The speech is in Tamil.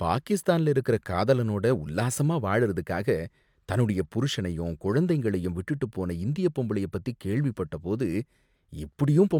பாகிஸ்தான்ல இருக்கிற காதலனோட உல்லாசமா வாழறதுக்காக தன்னுடைய புருஷனையும் குழந்தைங்களையும் விட்டுட்டு போன இந்திய பொம்பளைய பத்தி கேள்விபட்ட போது, இப்படியும்